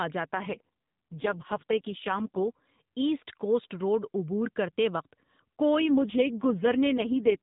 جاتا ہے جب ہفتہ کی شام کو ایسٹ کوسٹ روڈ عبور کرتے وقت کوئی مجھے گزرنے نہیں دیتا۔